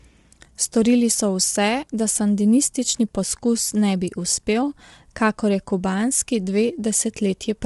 Storili so vse, da sandinistični poskus ne bi uspel, kakor je kubanski dve desetletji